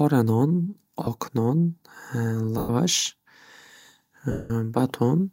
Qora non, oq non, lavash, baton,